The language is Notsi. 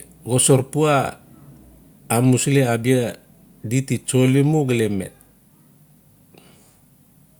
xosap pua amusili abia di ti tsoli.